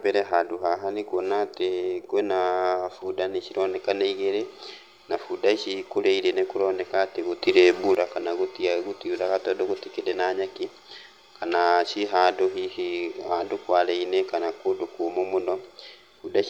mbere handũ haha nĩ kuona atĩ kwĩna bunda nĩcironeka nĩ igĩrĩ, na bunda ici kũrĩa irĩ nĩ kũroneka atĩ gũtirĩ mbura, kana gũtiuraga tondũ gũtukĩrĩ na nyeki kana ciĩ handũ hihi handũ kwale-inĩ kana kũndũ kũmũ mũno. Bunda ici